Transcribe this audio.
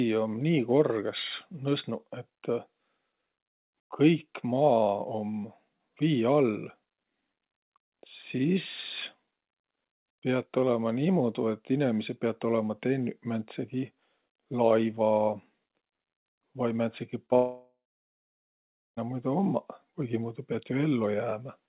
um nii korgõs nõsnuq, et kõik maa um vii all, sis piät olõma niimuudu, et inemiseq piät olõma tennüq määntsegi laiva vai määntsegi nä muido ummaq. Kuigimuudu piät jo ello jäämä,